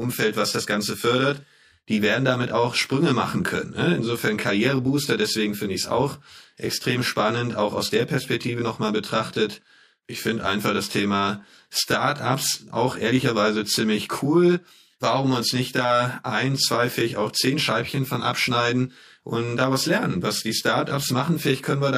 Umfeld, was das Ganze fördert die werden damit auch Sprünge machen können. Ne? Insofern Karrierebooster, deswegen finde ich es auch extrem spannend, auch aus der Perspektive nochmal betrachtet. Ich finde einfach das Thema Startups auch ehrlicherweise ziemlich cool. Warum uns nicht da ein, zwei, vielleicht auch zehn Scheibchen von abschneiden und daraus lernen, was die Startups machen. Vielleicht können wir da